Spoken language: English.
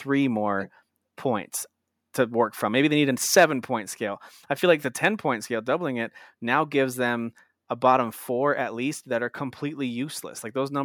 three more points to work from. Maybe they need a seven point scale. I feel like the 10 point scale, doubling it, now gives them a bottom four at least that are completely useless. Like those